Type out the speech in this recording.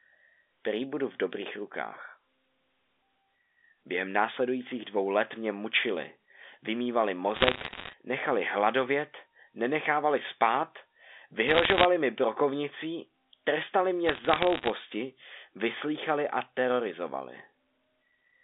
Prý budu v dobrých rukách. Během následujících dvou let mě mučili, vymývali mozek, nechali hladovět, nenechávali spát, Vyhrožovali mi brokovnicí, trestali mě za hlouposti, vyslýchali a terorizovali.